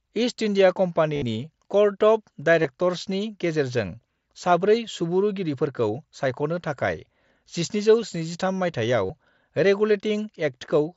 east India कम्पानीनि court of डायरेक्टर्सनि गेजेरजों साब्रै सुबुरुगिरिफोरखौ सायख'नो थाखाय 1773 मायथाइयाव रेगुलेटिं एक्टखौ